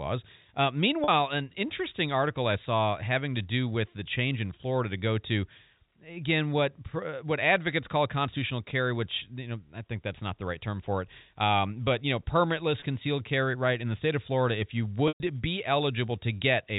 laws. Uh, meanwhile, an interesting article I saw having to do with the change in Florida to go to, again, what uh, what advocates call constitutional carry, which you know I think that's not the right term for it, um, but you know, permitless concealed carry, right? In the state of Florida, if you would be eligible to get a